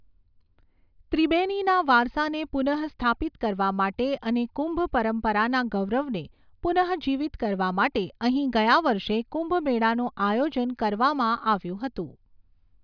ત્રિબેનીના વારસાને પુનઃસ્થાપિત કરવા માટે અને કુંભ પરંપરાના ગૌરવને પુનઃજીવીત કરવા માટે અહીં ગયા વર્ષે કુંભમેળાનું આયોજન કરવામાં આવ્યું હતું.